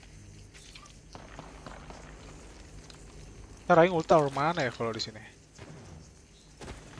Ntar aing mana ya kalau di sini?